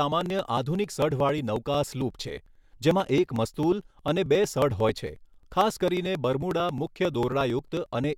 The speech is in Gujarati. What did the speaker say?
સામાન્ય આધુનિક સઢવાળી નૌકા સ્લૂપ છે, જેમાં એક મસ્તૂલ અને બે સઢ હોય છે, ખાસ કરીને બરમુડા મુખ્ય દોરડાયુક્ત અને